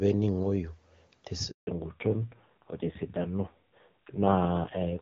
peening'oi te nkuton oo te sidano, naa